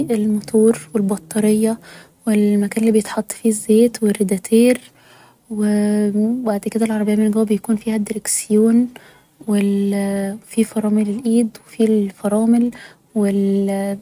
الموتور و البطارية و المكان اللي بيتحط فيه الزيت و الريداتير و بعد كده العربية من جوة بيكون فيها الدريكسيون و ال في فرامل الايد و في الفرامل و ال